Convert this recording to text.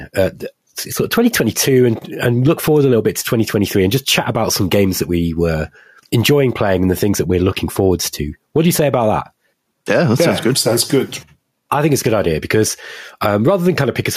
at sort of 2022 and and look forward a little bit to 2023 and just chat about some games that we were enjoying playing and the things that we're looking forwards to. What do you say about that? Yeah, that yeah, sounds good. Sounds good. I think it's a good idea because um, rather than kind of pick a